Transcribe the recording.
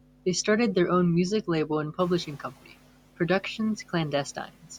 They started their own music label and publishing company, Productions Clandestines.